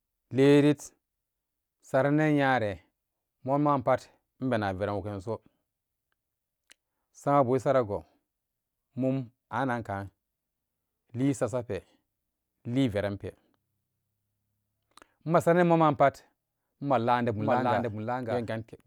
liri saranan nyare moman pat inbena veran wuganso samabu esarago mum annankaan liisasape lii veeran pee masarananmomanpat maa laan dee bumlamgaa engatem